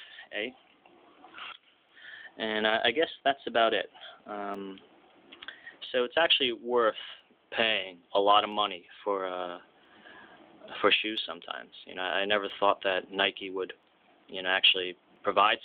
eh? And uh, I guess that's about it. Um, so it's actually worth paying a lot of money for uh, for shoes sometimes. You know, I never thought that Nike would, you know, actually provide